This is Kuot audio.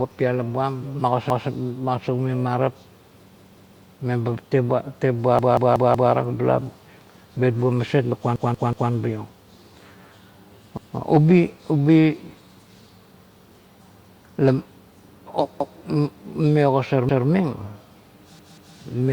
pialap buam, magosar magosarmeng <> marap meba tebuara tebuara <> ga bula bet beiong maset lakuan maiong. Ubi-ubi <> la "o" mame ogosarmeng me